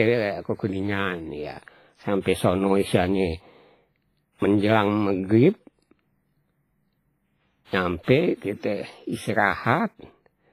dari ke kuningan ya. Sampai sono istilahnye menjelang magrib, nyampe kita istirahat,